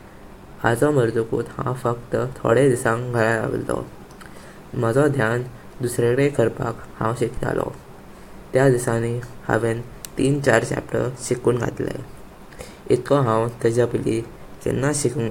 आजो मर्तकुट हाव फक्त थोडे दीसांग गार रविलो। माज़ो ध्यान दुसरेकादे करपक हाव शिकतालो। त्या दीसनाई हावे तीन चार चैप्टर शिकुन घेतले। इतको हाव तय पइली केन्ना